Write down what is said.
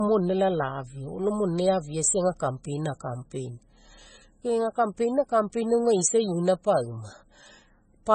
monina laii alaafia. O'olo monina isa eafia isa ega campaign a'campaign. Ke ega campaign a'campaign aga isa iona pauma.